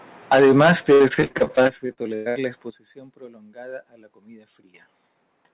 Además, debe ser capaz de tolerar la exposición prolongada a la comida fría.